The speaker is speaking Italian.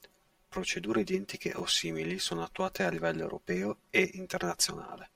Procedure identiche o simili sono attuate a livello europeo e internazionale.